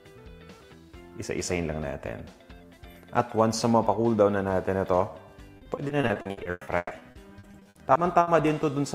Isa-isahin lang natin. At once na mapakool down na natin ito, pwede na nating i-air fry. Tamang-tama din to dun sa